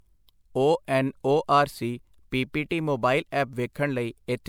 ONORC PPT mobile app ਵੇਖਣ ਲਈ ਇਥੇ